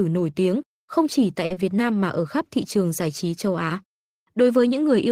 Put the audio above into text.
nổi tiếng, không chỉ tại Việt Nam mà ở khắp thị trường giải trí châu Á. Đối với những người yêu